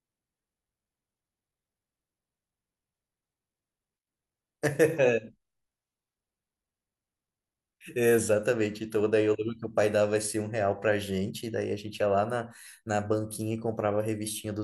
Exatamente. Então, daí eu lembro que o pai dava esse um real pra gente, e daí a gente ia lá na, na banquinha e comprava a revistinha dos